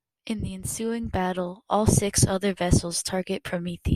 In the ensuing battle, all six other vessels target "Prometheus".